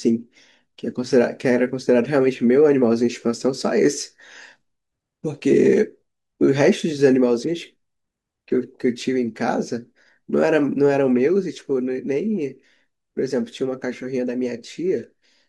assim, que, é considera- que era considerado realmente meu animalzinho de estimação, só esse. Porque o resto dos animalzinhos que eu, que eu tive em casa não era, não eram meus e, tipo, nem, por exemplo, tinha uma cachorrinha da minha tia